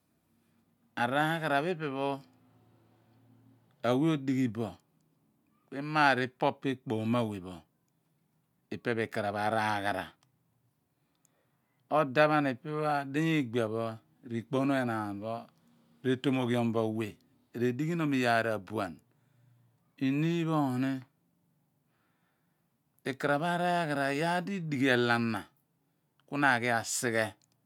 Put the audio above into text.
araghara pho ipe pho awe odighibou imaar ipoh pa ekpom pho awe pho ipe pho ikponu pho enaan pho re tomoghiom bo wea redighi nom iyaar abuan inni pho ni ikraph araa ghara iyaar di idighi elana ku na a ghi asighe